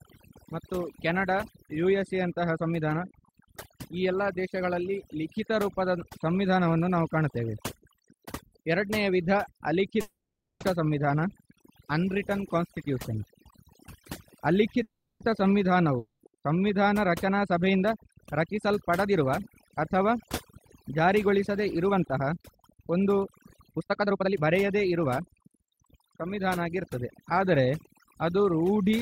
ಮತ್ತು Canada U S ಎಂತಹ ಸಂವಿಧಾನ ಈ ಎಲ್ಲ ದೇಶಗಳಲ್ಲಿ ಲಿಖಿತ ರೂಪದ ಸಂವಿಧಾನವನ್ನು ನಾವು ಕಾಣುತ್ತೇವೆ ಎರಡನೆಯ ವಿಧ ಅಲಿಖಿತ ಸಂವಿಧಾನ ಅನ್ರಿಟನ್ ಕಾನ್ಸ್ಟಿಟ್ಯೂಷನ್ ಅಲಿಖಿತ ಸಂವಿಧಾನವು ಸಂವಿಧಾನ ರಚನಾ ಸಭೆಯಿಂದ ರಚಿಸಲ್ಪಡದಿರುವ ಅಥವಾ ಜಾರಿಗೊಳಿಸದೇ ಇರುವಂತಹ ಒಂದು ಪುಸ್ತಕದ ರೂಪದಲ್ಲಿ ಬರೆಯದೇ ಇರುವ ಸಂವಿಧಾನ ಆಗಿರ್ತದೆ ಆದರೆ ಅದು ರೂಢಿ